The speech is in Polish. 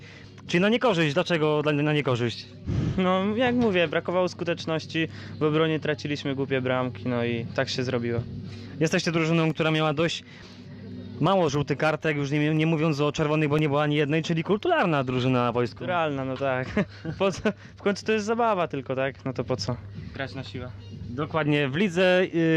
czyli na niekorzyść. Dlaczego na niekorzyść? No, jak mówię, brakowało skuteczności, w obronie traciliśmy głupie bramki, no i tak się zrobiło. Jesteście drużyną, która miała dość mało żółtych kartek, już nie, nie mówiąc o czerwonych, bo nie było ani jednej, czyli kulturalna drużyna na wojsku. no tak. Po co? W końcu to jest zabawa tylko, tak? No to po co? Grać na siłę. Dokładnie. W lidze y,